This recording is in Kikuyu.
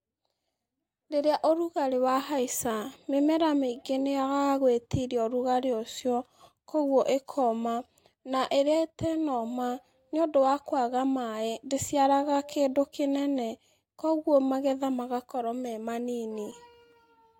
Rĩrĩa ũrugarĩ wahaica mĩmera mĩingĩ nĩ yagaga gwĩtiria ũrugarĩ ucio, kogwo ĩkoma. Na ĩrĩa ĩtanoma, nĩ ũndũ wa kwaga maaĩ ndĩciaraga kĩndũ kĩnene. Kogwo magetha magakorwo me manini.